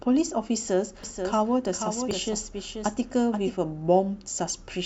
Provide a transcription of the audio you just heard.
Police officers covered the suspicious article with A bomb suppression